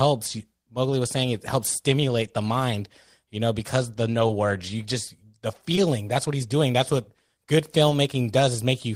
helps. Mowgli was saying it helps stimulate the mind, you know, because the no words, you just, the feeling. That's what he's doing. That's what good filmmaking does is make you